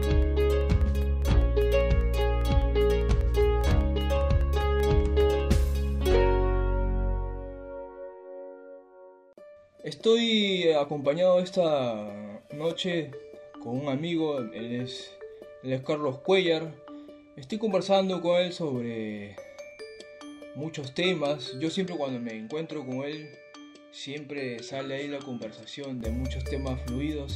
Estoy acompañado esta noche con un amigo, él es, Carlos Cuellar Estoy conversando con él sobre muchos temas. Yo siempre cuando me encuentro con él, siempre sale ahí la conversación de muchos temas fluidos.